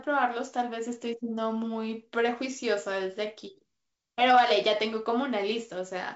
probarlos. Tal vez estoy siendo muy prejuiciosa desde aquí. Pero vale, ya tengo como una lista, o sea,